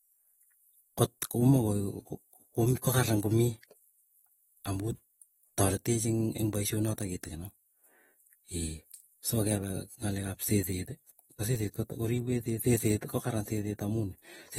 ii kokararan komitei. Amuu taretech ing boisyet notok gitigin noo. ngalek ab seset goribech seset ii. seset ii gogararan seset amuu nii.